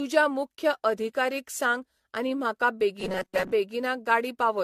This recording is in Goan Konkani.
तुज्या मुख्य अधिकारीक सांग आनी म्हाका बेगिनांतल्या बेगिना गाडी पावय.